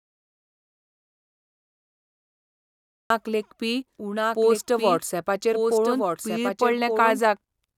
उणाक लेकपी पोस्ट वॉट्सएपाचेर पळोवन पीळ पडले काळजाक.